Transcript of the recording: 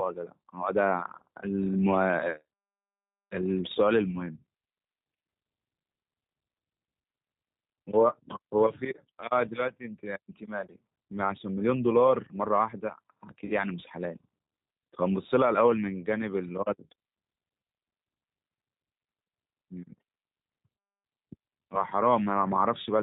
ولا لا هو ده الم... السؤال المهم هو هو في اه دلوقتي انت انت مالي عشان مليون دولار مرة واحدة اكيد يعني مش حلال فنبص لها الاول من جانب اللي هو هو حرام انا ما اعرفش بقى